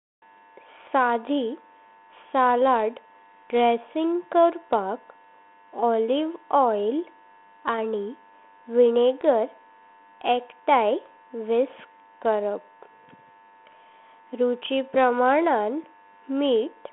साधी salad dressing करपाक olive oil आनी व्हिनेगर एकताई व्हिस्क करप। रुचि प्रमाणां मिठ